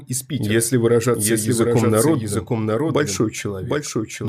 из Питера. Если выражаться языком народным, большой